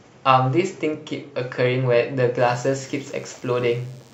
um this thing keep occurring where the glasses keeps exploding